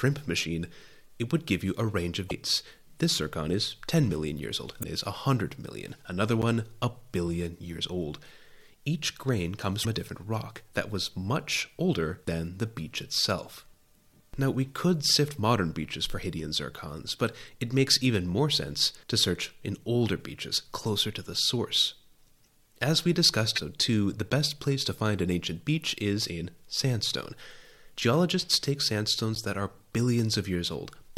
shrimp machine, it would give you a range of dates. This zircon is 10 million years old, is 100 million, another one a billion years old. Each grain comes a different rock that was much older than the beach itself. Now, we could sift modern beaches for Hadean zircons, but it makes even more sense to search in older beaches closer to the source as we discussed episode 2, the best place to find an ancient beach is in sandstone. Geologists take sandstones that are billions of years old,